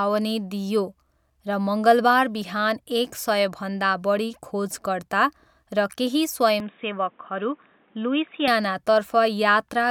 दिइयो र मङ्गलबार बिहान एक सयभन्दा बढी खोजकर्ता र केही स्वयंसेवकहरू लुइसियानातर्फ यात्रा